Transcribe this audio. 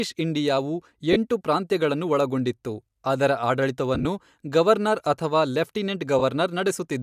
ಇಂಡಿಯಾವು ಎಂಟು ಪ್ರಾಂತ್ಯಗಳನ್ನು ಒಳಗೊಂಡಿತ್ತು, ಅದರ ಆಡಳಿತವನ್ನು ಗವರ್ನರ್ ಅಥವಾ ಲೆಫ್ಟಿನೆಂಟ್ ಗವರ್ನರ್ ನಡೆಸುತ್ತಿದ್ದರು.